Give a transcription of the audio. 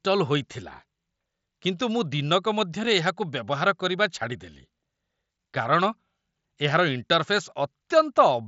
install ହୋଇଥିଲା, କିନ୍ତୁ ମୁଁ ଦିନକ ମଧ୍ୟରେ ଏହାକୁ ବ୍ୟବହାର କରିବା ଛାଡ଼ିଦେଲି କାରଣ ଏହାର ଇଣ୍ଟର୍‌ଫେସ୍ ଅତ୍ୟନ୍ତ